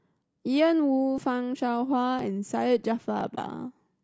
Ian Woo Fan Shao Hua and Syed Jaafar Albar